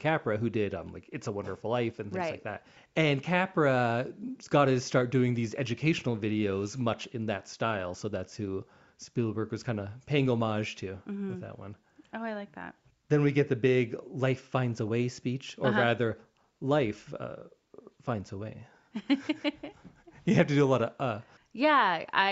Capra, who did um, like It's a Wonderful Life and things right. like that. And Capra's got to start doing these educational videos, much in that style. So that's who Spielberg was kind of paying homage to mm-hmm. with that one. Oh, I like that. Then we get the big "Life finds a way" speech, or uh-huh. rather, "Life uh, finds a way." you have to do a lot of uh. Yeah, I